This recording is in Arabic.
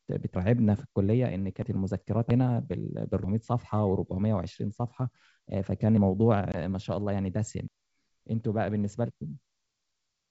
بترعبنا في الكلية إن كانت المذكرات عندنا بال 400 صفحة و420 صفحة آه، فكان الموضوع آه، ما شاء الله يعني دسم انتوا بقى بالنسبة